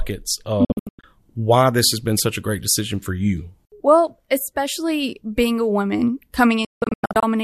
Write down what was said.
buckets of mm-hmm why this has been such a great decision for you. Well, especially being a woman coming into a male dominated